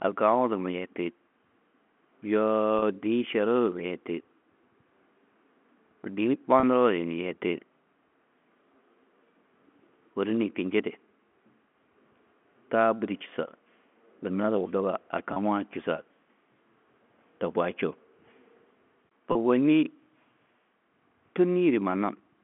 alkaũ mi yihiti, yoo dîĩ šeruu ni yihiti, dîĩ onuroi di ni yihiti, hôrini kinjidi, taa budi čûsa, gunna doga alkauwa-ã čûsa, to kua čuo. Ôwonni tûnni-ĩ du mannu